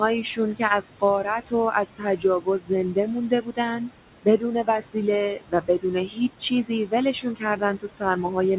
اونهاییشون که از قارت و از تجاوز زنده مونده بودن بدون وسیله و بدون هیچ چیزی ولشون کردن تو سرماهای